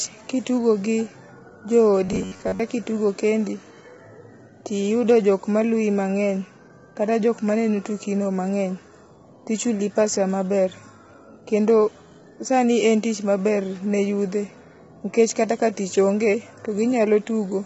kitugo gi jo odi kata kitugo kendo, tiyudo jok ma luwi mang'eny, kata jok maneno tuki no mang'eny, tichuli pesa maber. Kendo, sani en tich maber ne yudhe nikech kata ka tich onge, to ginyalo tugo